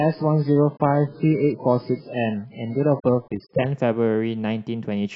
S one zero five three eight four six M and date of birth is ten February nineteen twenty